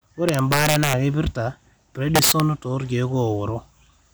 ore embaare naa keipirta prednisone too irkeek ooworo.